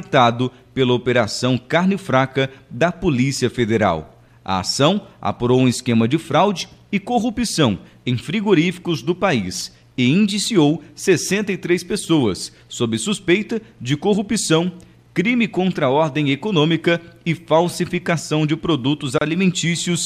pela Operação Carne Fraca da Polícia Federal. A ação apurou um esquema de fraude e corrupção em frigoríficos do país e indiciou 63 pessoas sob suspeita de corrupção, crime contra a ordem econômica e falsificação de produtos alimentícios,